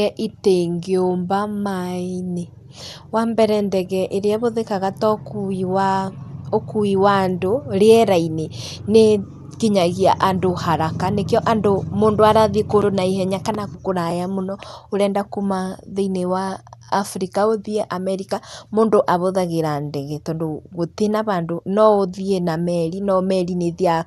itĩngĩũmba maĩ-inĩ. Wa mbere ndege ĩrĩa ĩbũthĩkaga ta ũkui wa andũ rĩera-inĩ nĩ ĩkinyagia andũ haraka nĩkĩo andũ mũndũ arathiĩ kũndũ na ihenya kana kũraya mũno, ũrenda kuma thĩinĩ wa Africa ũthiĩ America, mũndũ abũthagĩra ndege tondũ gũtĩ na bandũ. No ũthiĩ na meri no meri nĩ ĩthiaga